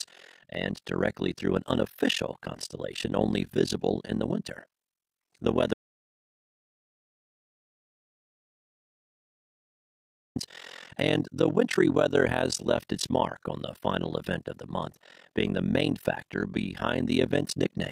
and directly through an unofficial constellation only visible in the winter. The weather and the wintry weather has left its mark on the final event of the month, being the main factor behind the event's nickname.